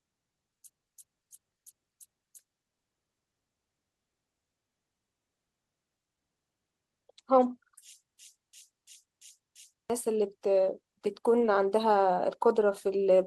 هم بالناس اللي بت... بتكون عندها القدرة في البروبلم